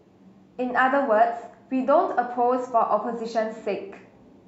in other words we don't oppose for opposition's sake